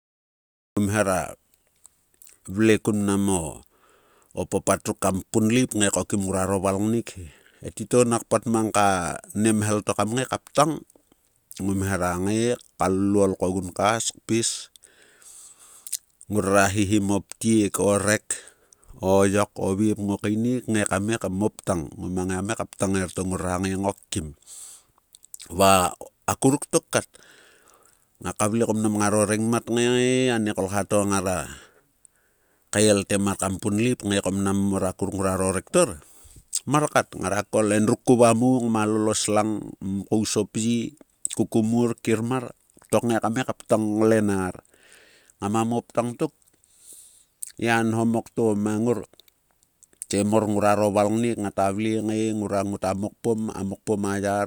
ngom hera vle kun mnam o o papat ruk kam punlip ngae ko kim kruaro valngnek he. E titou nak pat mang ka ni mhel to kam ngae ka ptang, ngom hera ngae ka lluol ko gunkas kpis. Ngrara himhim o ptiek o rek, o yok, o vep ngo kainek ngae kam ngae kimo ptang. Ngoma ngae kam ngae ka ptang erieto ngrora ngae ngok kim. Va akuruk tok kat. Nga ka vle ko mnam ngaro rengmat ngae, ngae anikolkha to ngara kael te mar kam punlip ngae ko mnam mor akuruk ngrua ro rektor, mar kat. Ngara kol edruk kuva mou, ngma llol o slang kous o pye kukumur kirkmar to ngae kam ngae ka ptang nglennar. Ngamapa plang tok, he a nhomok to mang ngop, te mor kruar valngneik, ngata vle ngae ngora ngota mokpom. A mokpom a yar